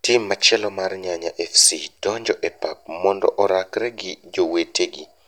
Tim machielo mar Nyanya Fc donjo e pap mando orakre gi jowetegi